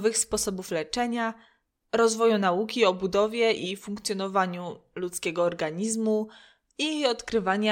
nowych sposobów leczenia, rozwoju nauki o budowie i funkcjonowaniu ludzkiego organizmu i odkrywania